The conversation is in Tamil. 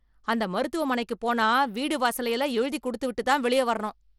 அந்த மருத்துவமனைக்கு போனா வீடு வாசலை எல்லாம் எழுதி கொடுத்துவிட்டு தான் வெளியே வரணும்